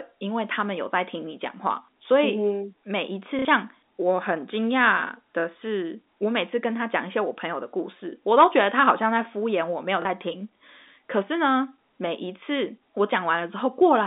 因为他们有在听你讲话，所以每一次，像我很惊讶的是，我每次跟他讲一些我朋友的故事，我都觉得他好像在敷衍我，没有在听。可是呢，每一次我讲完了之后，过了